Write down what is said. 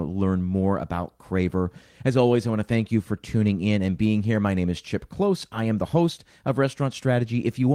learn more about Craver. As always, I want to thank you for tuning in and being here. My name is Chip Klose. I am the host of Restaurant Strategy. If you